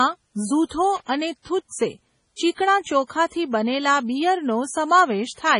ઝુથો અને થુત્સે, ચીકણા ચોખાથી બનેલા બીયરનો સમાવેશ થાય